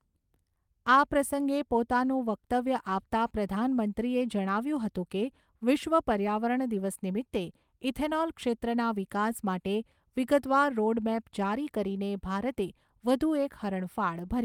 આ પ્રસંગે પોતાનું વકતવ્ય આપતાં પ્રધાનમંત્રીએ જણાવ્યુંં હતું કે વિશ્વ પર્યાવરણ દિવસ નિમિત્તે ઈથેનોલ ક્ષેત્રના વિકાસ માટે વિગતવાર રોડમેપ જારી કરીને ભારતે વઘુ એક હરણફાળ